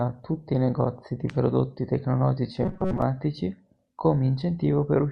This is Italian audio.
tutti i negozi di prodotti tecnologici e informatici come incentivo per